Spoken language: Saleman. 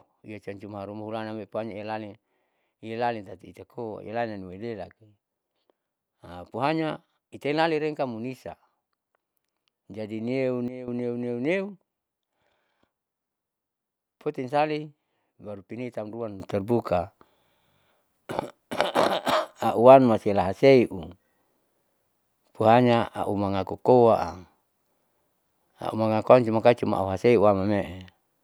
oh iyajanji mahruma ulanamme'e pohanya ilalin, iyalalin tati itaikoa iyalalin naniwailelate pohanya itai lalinrenka munisa jadi nieu nieu nieu nieu nieu, potinsali baru pinahiit siamruam terbuka auwan maselahaseiun pohanya au mangaku koaam au mangakuam cuma mangkali cuma auhaseuwam mame'e.